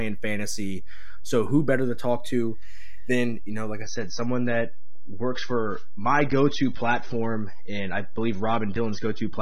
playing fantasy. So who better to talk to than, you know, like I said, someone that works for my go to platform. And I believe Rob and Dylan's go to